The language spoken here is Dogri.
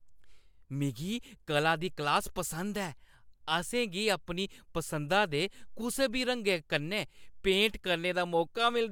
मिगी कला दी क्लास पसंद ऐ। असें गी अपनी पसंदा दे कुसै बी रंगै कन्नै पेंट करने दा मौका